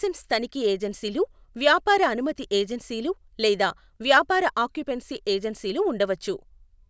Licence తనిఖీ ఏజెన్సీలు, వ్యాపార అనుమతి ఏజెన్సీలు లేదా వ్యాపార ఆక్యుపెన్సీ ఏజెన్సీలు ఉండవచ్చు.